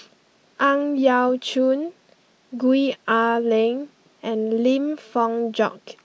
Ang Yau Choon Gwee Ah Leng and Lim Fong Jock